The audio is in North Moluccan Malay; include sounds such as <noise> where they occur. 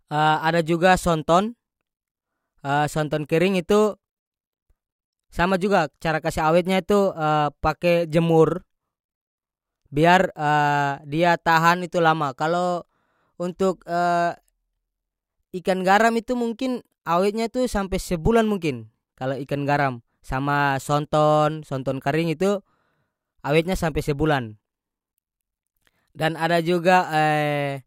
<hesitation> ada juga sonton <hesitation> sonton kering itu sama juga cara kase awetnya itu <hesitation> pake jemur biar <hesitation> dia tahan itu lama kalo untuk <hesitation> ikan garam itu mungkin awetnya tu sampe sebulan mungkin kalo ikan garam sama sonton sonton karing itu awetnya sampe sebulan dan ada juga <hesitation>